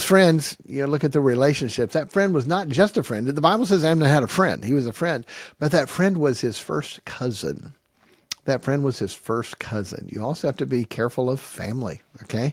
friends, you know, look at the relationships. That friend was not just a friend. The Bible says Amnon had a friend. He was a friend, but that friend was his first cousin that friend was his first cousin. You also have to be careful of family. Okay.